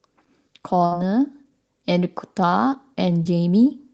Conner Enriqueta and Jaimee